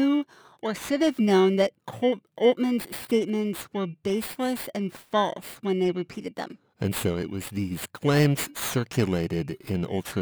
or should have known that Colt Oltmann's statements were baseless and false when they repeated them. And so it was these claims circulated in ultra